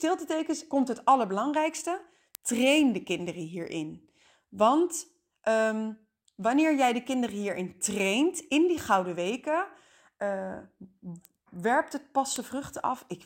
stilte tekens komt het allerbelangrijkste: train de kinderen hierin. Want ehm, wanneer jij de kinderen hierin traint, in die gouden weken, uh, werpt het passen vruchten af? Ik